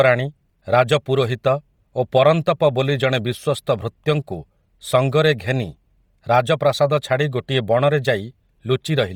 ରାଜପୁରୋହିତ ଓ ପରନ୍ତପ ବୋଲି ଜଣେ ବିଶ୍ୱସ୍ତ ଭୃତ୍ୟଙ୍କୁ ସଙ୍ଗରେ ଘେନି ରାଜପ୍ରାସାଦ ଛାଡ଼ି ଗୋଟିଏ ବଣରେ ଯାଇ ଲୁଚି ରହିଲେ